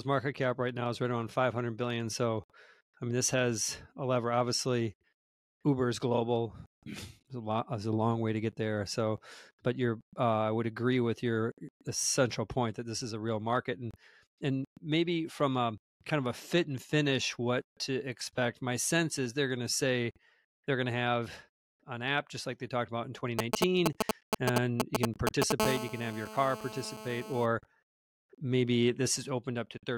market cap right now is right around 500 billion. So, I mean, this has a lever. Obviously, Uber's global. It's a, lot, There's a long way to get there. So, but you're, uh, I would agree with your essential point that this is a real market, and and maybe from a kind of a fit and finish, what to expect. My sense is they're going to say they're going to have an app just like they talked about in 2019, and you can participate. You can have your car participate, or maybe this is opened up to third